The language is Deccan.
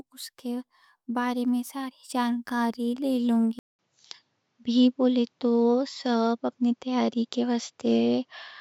اس کے بارے میں ساری جانکاری لے لونگی. بھی بولے تو سب اپنی تیاری کے واسطے،